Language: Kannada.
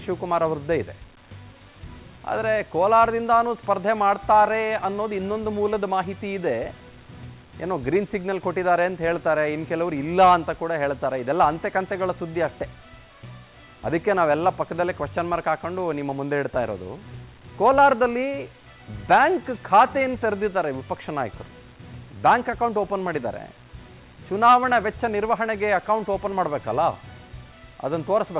ಶಿವಕುಮಾರ್ ಅವರದ್ದೇ ಇದೆ ಆದರೆ ಕೋಲಾರದಿಂದಾನೂ ಸ್ಪರ್ಧೆ ಮಾಡ್ತಾರೆ ಅನ್ನೋದು ಇನ್ನೊಂದು ಮೂಲದ ಮಾಹಿತಿ ಇದೆ ಏನೋ ಗ್ರೀನ್ ಸಿಗ್ನಲ್ ಕೊಟ್ಟಿದ್ದಾರೆ ಅಂತ ಹೇಳ್ತಾರೆ ಇನ್ನು ಕೆಲವರು ಇಲ್ಲ ಅಂತ ಕೂಡ ಹೇಳ್ತಾರೆ ಇದೆಲ್ಲ ಅಂತೆ ಕಂತೆಗಳ ಸುದ್ದಿ ಅಷ್ಟೇ ಅದಕ್ಕೆ ನಾವೆಲ್ಲ ಪಕ್ಕದಲ್ಲೇ ಕ್ವಶನ್ ಮಾರ್ಕ್ ಹಾಕೊಂಡು ನಿಮ್ಮ ಮುಂದೆ ಇಡ್ತಾ ಇರೋದು ಕೋಲಾರದಲ್ಲಿ ಬ್ಯಾಂಕ್ ಖಾತೆಯನ್ನು ತೆರೆದಿದ್ದಾರೆ ವಿಪಕ್ಷ ನಾಯಕರು ಬ್ಯಾಂಕ್ ಅಕೌಂಟ್ ಓಪನ್ ಮಾಡಿದ್ದಾರೆ ಚುನಾವಣಾ ವೆಚ್ಚ ನಿರ್ವಹಣೆಗೆ ಅಕೌಂಟ್ ಓಪನ್ ಮಾಡಬೇಕಲ್ಲ ಅದನ್ನು ತೋರಿಸ್ಬೇಕಲ್ಲ